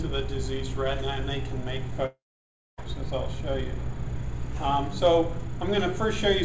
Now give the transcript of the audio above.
the diseased retina and they can make photoreceptors, as I'll show you. Um, so I'm going to first show you